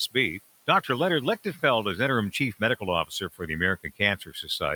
Dr. Leonard Lichtenfeld is interim chief medical officer for the American Cancer Society,